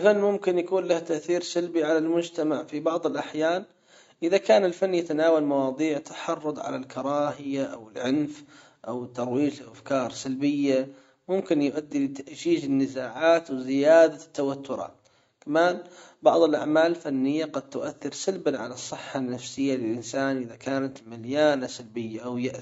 الفن ممكن يكون له تأثير سلبي على المجتمع في بعض الأحيان إذا كان الفن يتناول مواضيع تحرض على الكراهية أو العنف أو ترويج لأفكار سلبية ممكن يؤدي لتأجيج النزاعات وزيادة التوترات كمان بعض الأعمال الفنية قد تؤثر سلبا على الصحة النفسية للإنسان اذا كانت مليانة سلبية او يأس.